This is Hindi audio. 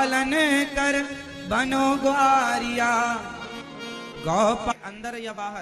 पालन कर बनो ग्वारिया गौ अंदर या बाहर